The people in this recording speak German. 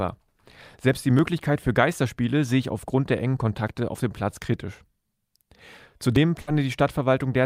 Selbst die Möglichkeit für Geisterspiele sehe ich aufgrund der engen Kontakte auf dem Platz kritisch. Zudem plane die Stadtverwaltung